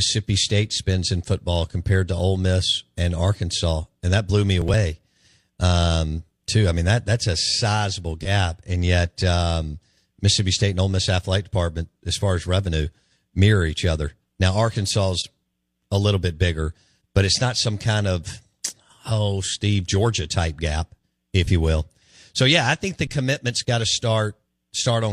Mississippi State spends in football compared to Ole Miss and Arkansas, and that blew me away. Um, too, I mean that that's a sizable gap, and yet um, Mississippi State and Ole Miss athletic department, as far as revenue, mirror each other. Now Arkansas's a little bit bigger, but it's not some kind of oh Steve Georgia type gap, if you will. So yeah, I think the commitment's got to start start on